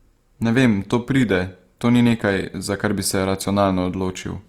Ne vem, to pride, to ni nekaj, za kar bi se racionalno odločil.